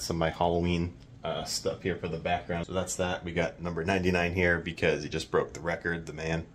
some of my Halloween uh, stuff here for the background. So that's that. We got number 99 here because he just broke the record, the man.